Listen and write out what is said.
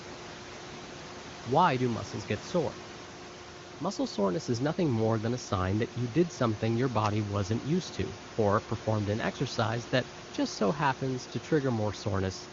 Why do muscles get sore? Muscle soreness is nothing more than a sign that you did something your body wasn't used to, or performed an exercise that just so happens to trigger more soreness